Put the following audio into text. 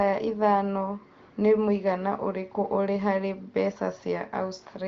ĩthano nĩ mũigana ũrikũ ũrĩ harĩ mbeca cĩa Australia